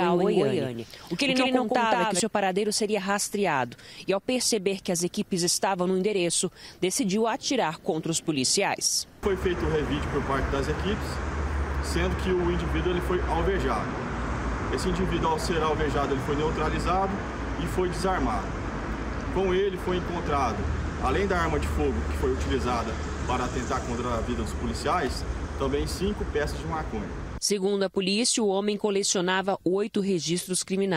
em Goiânia. O que ele não contava é que seu paradeiro seria rastreado e, ao perceber que as equipes estavam no endereço, decidiu atirar contra os policiais. Foi feito o revide por parte das equipes, sendo que o indivíduo ele foi alvejado. Esse indivíduo, ao ser alvejado, ele foi neutralizado e foi desarmado. Com ele foi encontrado, além da arma de fogo que foi utilizada para atentar contra a vida dos policiais, também cinco peças de maconha. Segundo a polícia, o homem colecionava oito registros